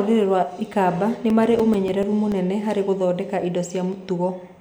rũrĩrĩ rwa Akamba nĩ marĩ ũmenyeru mũnene harĩ gũthondeka indo cia mũtugo.